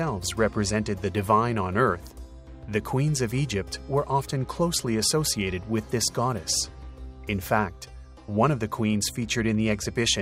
themselves represented the divine on earth, the queens of Egypt were often closely associated with this goddess. In fact, one of the queens featured in the exhibition,